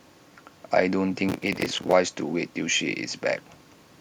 I don't think IT is wise to wait till she is back